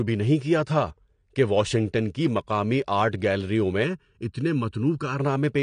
بھی نہیں کیا تھا کہ واشنگٹن کی مقامی آرٹ گیلریوں میں اتنے متنوع کارنامے پیش